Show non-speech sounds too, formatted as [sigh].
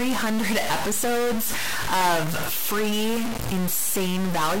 300 [laughs] episodes of free, insane value